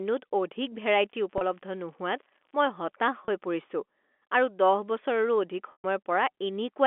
মেনুত অধিক ভেৰাইটি উপলব্ধ নোহোৱাত মই হতাশ হৈ পৰিছোঁ আৰু দহ বছৰৰো অধিক সময়ৰ পৰা এনেকুৱাই